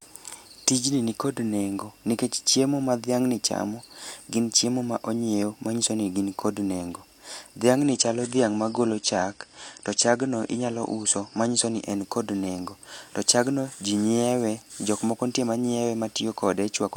Tijni nikod nengo nikech chiemo ma dhiang'ni chamo, gin chiemo ma onyiew ma nyiso ni gin kod nengo. Dhiang' ni chalo dhiang' ma golo chak, to chagno inyalo uso ma nyiso ni en kod nengo. To chagno ji nyiewe, jok moko nitie manyiewe matiyo kode e chwako